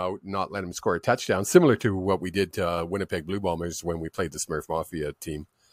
out and not let them score a touchdown, similar to what we did to uh, Winnipeg Blue Bombers when we played the Smurf Mafia team.